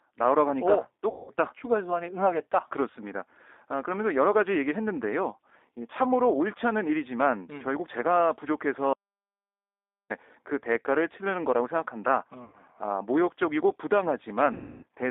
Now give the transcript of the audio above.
나오라고 하니까 오, 또 가겠다. 추가 소환에 응하겠다. 그렇습니다. 아, 그러면서 여러 가지 얘기를 했는데요. 이 참으로 옳지 않은 일이지만 음. 결국 제가 부족해서 그 대가를 치르는 거라고 생각한다. 음. 아, 모욕적이고 부당하지만